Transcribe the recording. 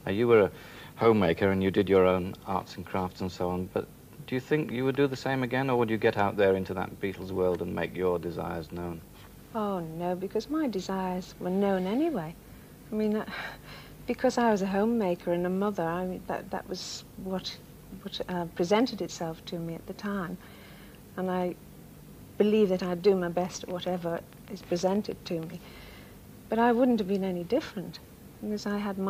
Now, you were a homemaker and you did your own arts and crafts and so on, but do you think you would do the same again, or would you get out there into that Beatles world and make your desires known? Oh, no, because my desires were known anyway. I mean, that, because I was a homemaker and a mother, I mean, that, that was what, what uh, presented itself to me at the time. And I believe that I would do my best at whatever is presented to me. But I wouldn't have been any different, because I had my